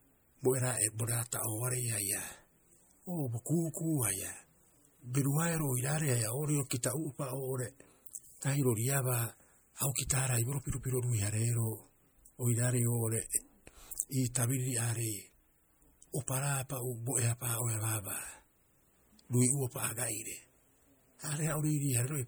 Bo eraa'e bo raata'ooarei haia oo bo kuukuu haia beru haero oiraarei haia oo'ore kita'uopa oo'ore tahiroriabaa au kita- haraiboroo prio piro rui- hareeroo oiraarei oo'ore ii tabiriri aarei oparaapa bo eapaa'oea baabaa rui'uopa agaire. Aareha o riiriihareero